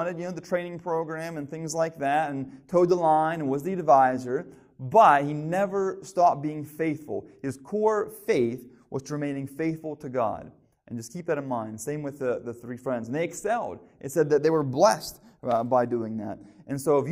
you know, the training program and things like that, and toed the line and was the advisor. But he never stopped being faithful. His core faith was to remaining faithful to God. And just keep that in mind. Same with the, the three friends. And they excelled. It said that they were blessed uh, by doing that. And so, if